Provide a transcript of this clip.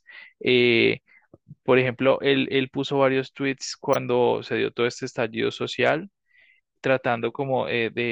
eh, por ejemplo, él, él puso varios tweets cuando se dio todo este estallido social tratando como eh, de,